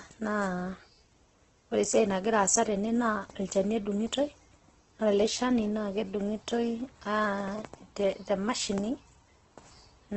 naa ore esiaai nagira aasa tene naa ilcheni odung'utoio, ore ale sheni naa kedungutoi te mashini